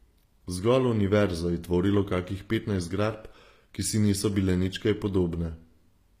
Zgolj Univerzo je tvorilo kakih petnajst zgradb, ki si niso bile nič kaj podobne.